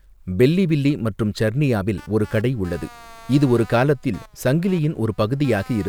Belleville மற்றும் சர்னியாவில் ஒரு கடை உள்ளது, இது ஒரு காலத்தில் சங்கிலியின் ஒரு பகுதியாக